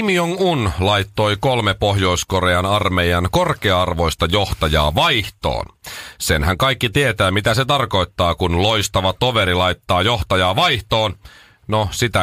Jong-un laittoi kolme Pohjois-Korean armeijan korkearvoista johtajaa vaihtoon. Senhän kaikki tietää, mitä se tarkoittaa, kun loistava toveri laittaa johtajaa vaihtoon. No sitä,